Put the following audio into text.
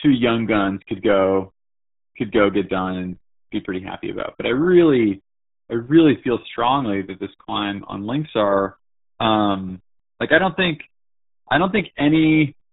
two young guns could go could go get done and be pretty happy about. But I really I really feel strongly that this climb on Link Sar, um, like I don't think I don't think any